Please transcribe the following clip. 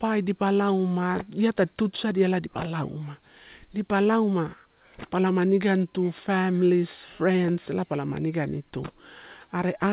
dipa lauma, ia tadi tutusadia ela dipa lauma, dipa lauma palama niganitu families, friends ela palama nigani tu. Are